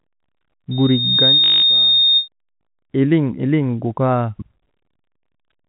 gurik gan̰ kaa, iliŋ iliŋ gu kaa,